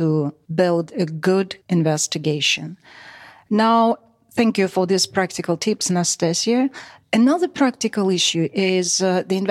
to build a good investigation. Now, thank you for these practical tips, Nastasia. Another practical issue is uh, the